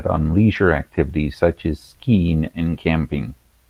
on leisure activities such as skiing and camping.